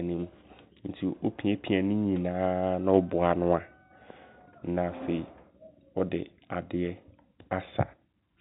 n'anim. Nti wopiapia ne nyinaaa ne woboa ano a na afei wode adeɛ asa